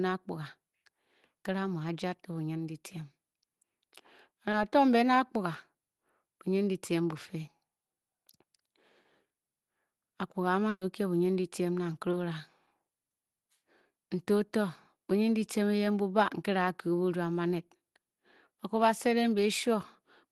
ne akpuga, nkere amu a a ja to bunyindyitiem baned ba to mbe ne akpuga bunyindyitiem bu fii. akpuga a- a o-kye bunyindyitiem eyen bu ba-nkere a-kyu ke buruam baned ba kwu ba-sedeng beh shyo.